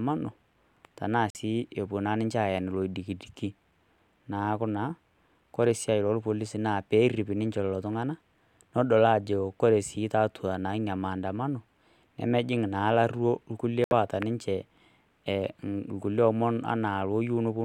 tenaa sii epuo naa ninche aen ilo oidikidiki neeku naa kore esiai oorpolisi naa peerrip ninche lelo tung'anak nedol ajo ore sii tiatu naa ina maandamano nemejing' naa ilarruo kulie oota ninche inkulie omon anaa ilooyiu